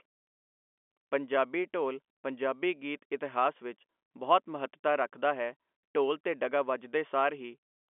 ਪੰਜਾਬੀ ਢੋਲ ਪੰਜਾਬੀ ਗੀਤ ਇਤਿਹਾਸ ਵਿੱਚ ਬਹੁਤ ਮਹੱਤਤਾ ਰੱਖਦਾ ਹੈ ਢੋਲ 'ਤੇ ਡਗਾ ਵੱਜਦੇ ਸਾਰ ਹੀ